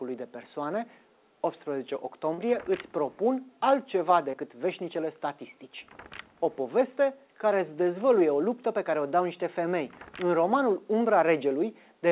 de persoane, 18 octombrie, îți propun altceva decât veșnicele statistici. O poveste care îți dezvăluie o luptă pe care o dau niște femei. În romanul Umbra Regelui, de